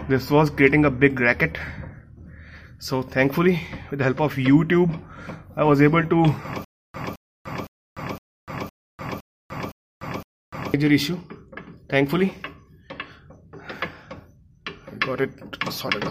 this was creating a big racket so thankfully with the help of YouTube I was able to major issue thankfully got it sorted